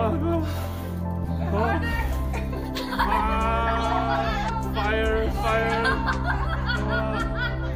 on, girl. Come on. Ah, fire, fire.